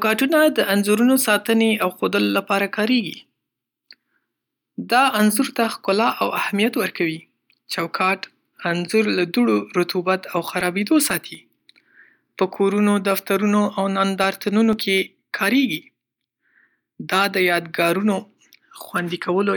چوکاټونه د انځورونو ساتنې او ښودلو لپاره کارېږي. دا انځور ته ښکلا او اهمیت ورکوي. چوکاټ انځور له دوړو، رطوبت او خرابېدو ساتي. په کورونو، دفترونو او نندارتونونو کې کارېږي. دا د یادګارونو خوندي کولو